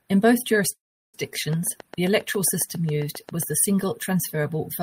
In both jurisdictions the electoral system used was the Single transferable